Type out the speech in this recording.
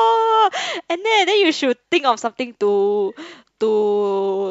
and then and then you should think of something to to